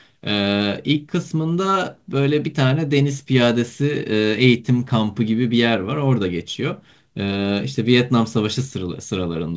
E, ilk kısmında böyle bir tane deniz piyadesi e, eğitim kampı gibi bir yer var. Orada geçiyor. Ee, işte Vietnam Savaşı sıra- sıralarında